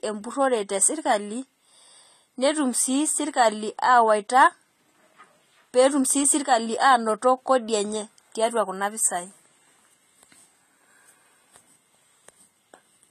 empurrore tesirkali netum sii sirkali aawaita pee etum sii sirkali aanoto kodi enye tiatua kuna pisaai.